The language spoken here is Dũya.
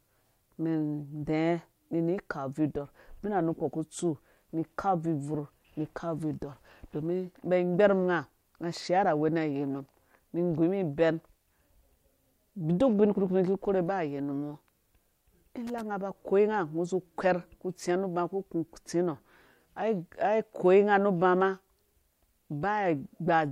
Umɛn idɛɛ ni ini ikau abvurh idɔɔrh ubina nukpɔ ku tsu umum ikau abvurh bvurh ni ikau abvurhidɔɔrh domin inba ingberu unga unga ashia wini ayenuubin. umum igumum ibɛn duk ubink ‘kpurkpi umum ki korev ba yenum mɔ ila unga ba koyinga ungo uzu ukwɛr ko utsɔi nu uba ku kũ tsi nɔ ai ikoyinga nu uba